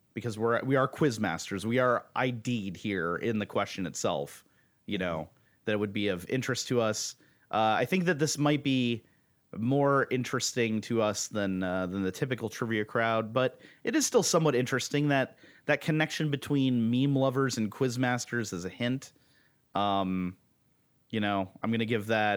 because we're we are quiz masters. We are ID'd here in the question itself. You know mm-hmm. that it would be of interest to us. Uh, I think that this might be more interesting to us than uh, than the typical trivia crowd, but it is still somewhat interesting that that connection between meme lovers and quiz masters is a hint. Um, you know, I'm gonna give that